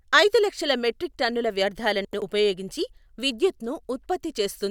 ఐదు లక్షల మెట్రిక్ టన్నుల వ్యర్ధాలను ఉపయోగించి విద్యుత్ను ఉత్పత్తి చేస్తుంది.